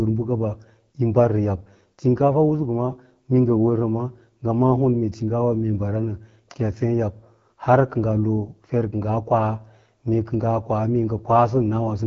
bɚkaba yi mbarsɚ yab. Sinkafa usu kuma mee wɚr sin kafa yi mbara nɚ ngɚn wɚr hun sinkafa ki yi sàà yab har kɚ ngɚ loo fer kɚ ngaa kwa mee ngɚ kwasɚ